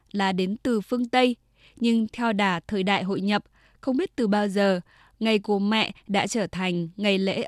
là đến từ phương Tây, nhưng theo đà thời đại hội nhập, không biết từ bao giờ, ngày của mẹ đã trở thành ngày lễ